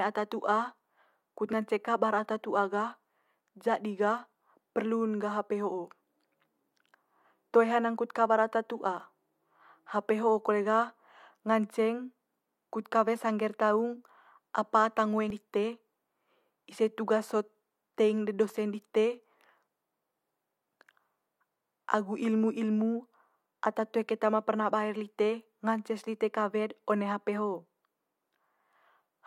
ata tua kut ngance kabar ata tua gah jadi gah perlu'n gah hape ho'o toe hanang kut kabar ata tua hape ho'o kole gah nganceng kut kawe sangge'r taung apa ata ngoeng dite ise tugas sot teing de dosen dite, agu ilmu ilmu ata toe keta ma perna bae'r lite ngance's lite kawe'd one hape ho.